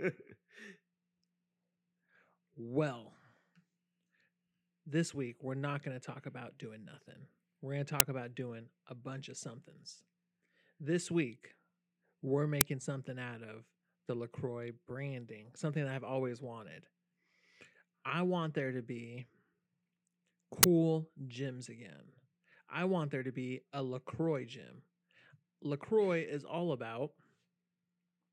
well, this week we're not going to talk about doing nothing. We're going to talk about doing a bunch of somethings. This week, we're making something out of the LaCroix branding, something that I've always wanted. I want there to be cool gyms again. I want there to be a LaCroix gym. LaCroix is all about